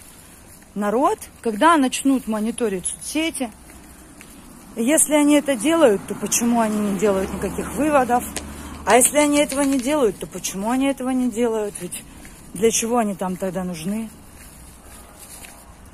народ, когда начнут мониторить соцсети, если они это делают, то почему они не делают никаких выводов? А если они этого не делают, то почему они этого не делают? Ведь для чего они там тогда нужны?